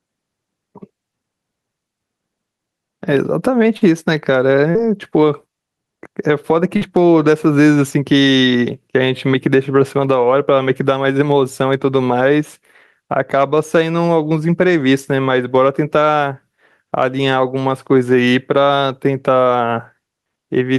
É exatamente isso, né, cara? É tipo, É foda que, tipo, dessas vezes, assim, que, que a gente meio que deixa pra cima da hora, pra meio que dar mais emoção e tudo mais, acaba saindo alguns imprevistos, né? Mas bora tentar alinhar algumas coisas aí pra tentar evitar